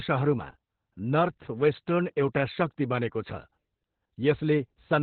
वर्षहरूमा, नर्थवेस्टर्न एउटा शक्ति बनेको छ, यसले सन्